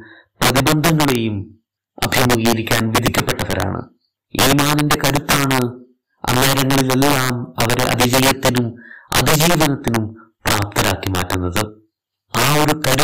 പ്രതിബന്ധങ്ങളെയും അഭിമുഖീകരിക്കാൻ വിധിക്കപ്പെട്ടവരാണ് ഈമാനിന്റെ കരുത്താണ് അന്നേരങ്ങളിലെല്ലാം അവരെ അതിജയത്തിനും അതിജീവനത്തിനും പ്രാപ്തരാക്കി മാറ്റുന്നത് ആ ഒരു